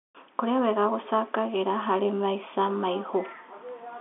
Kũrĩa wega gũcangagĩra harĩ maica maaihu.